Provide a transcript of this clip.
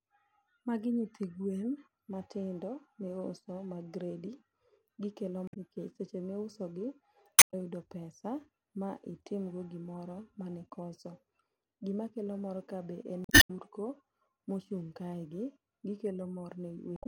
Magi nyithi gwen matindo miuso ma gredi, gikelo nikech seche miusogi, yudo pesa ma itimgo gimoro ma ni kocha. Gima kelo mor ka be en nyamburko mochung' kae be, gikelo mor ne